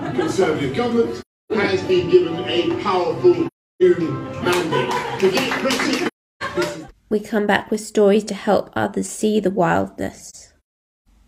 conservative government has been given a powerful new mandate to get Brexit done. We come back with stories to help others see the wildness.